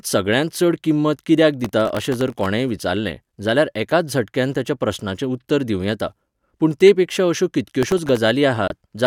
सगळ्यांत चड किंमत कित्याक दिता अशें जर कोणेंय विचारलें, जाल्यार एकाच झटक्यान तेच्या प्रस्नाचें उत्तर दिवं येता. पूण तेपेक्षा अश्यो कितक्योशोच गजाली आहात,